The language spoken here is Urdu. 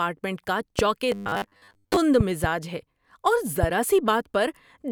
اپارٹمنٹ کا چوکیدار تند مزاج ہے اور ذرا سی بات پر